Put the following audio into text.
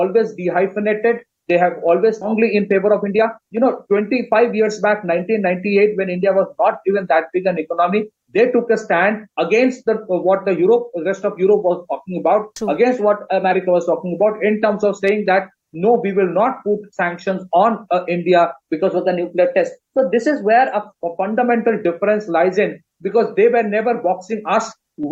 always dehyphenated. They have always strongly in favor of India. You know, 25 years back, 1998, when India was not even that big an economy, they took a stand against the, uh, what the Europe, rest of Europe was talking about, True. against what America was talking about, in terms of saying that no, we will not put sanctions on uh, India because of the nuclear test. So this is where a, a, fundamental difference lies in because they were never boxing us